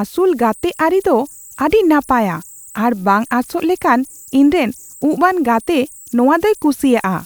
ᱟᱹᱥᱩᱞᱼᱜᱟᱛᱮ ᱟᱹᱨᱤ ᱫᱚ ᱟᱹᱰᱤ ᱱᱟᱯᱟᱭᱼᱟ ᱟᱨ ᱵᱟᱝ ᱟᱸᱥᱚᱜ ᱞᱮᱠᱟᱱ ᱼ ᱤᱧᱨᱮᱱ ᱩᱯᱼᱟᱱ ᱜᱟᱛᱮ ᱱᱚᱶᱟ ᱫᱚᱭ ᱠᱩᱥᱤᱭᱟᱜᱼᱟ !"